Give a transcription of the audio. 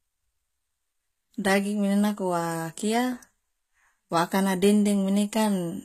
daging mene nako wa kia wa akana dendeng mane kan